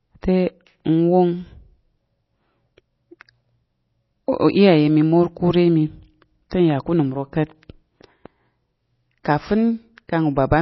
tə ngwong o "iyaye" mə mor ku rə mə tə ngya ku unəm ro kat. kafən kang ubaba